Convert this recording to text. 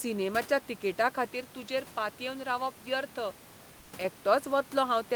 सिनेमाच्या तिकेटीखातीर तुजेर पातयेवन रावप व्यर्थ, एकटोच वतलों हांव त्या